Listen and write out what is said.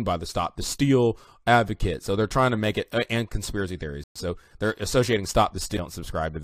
by the Stop the Steal advocate. So they're trying to make it uh, and conspiracy theories. So they're associating Stop the Steal don't subscribe to